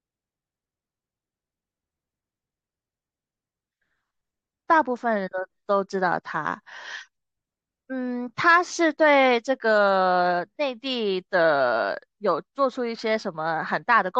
大部分人都都知道他。嗯，他是对这个内地的有做出一些什么很大的